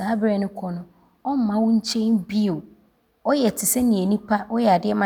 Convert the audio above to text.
saa berɛ ne kɔ no, ɔmma wo nkyɛne bio. Ɔyɛ te sɛ nnipa woyɛ adeɛ ma